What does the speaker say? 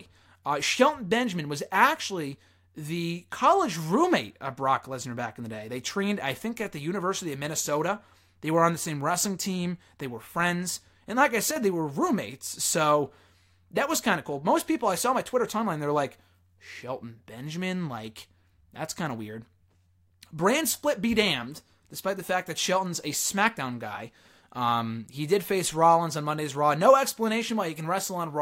Uh, Shelton Benjamin was actually the college roommate of Brock Lesnar back in the day. They trained, I think, at the University of Minnesota. They were on the same wrestling team, they were friends, and like I said, they were roommates. So that was kind of cool. Most people I saw my Twitter timeline, they're like, Shelton Benjamin? Like, that's kind of weird. Brand split be damned, despite the fact that Shelton's a SmackDown guy. Um, he did face Rollins on Monday's Raw. No explanation why he can wrestle on Raw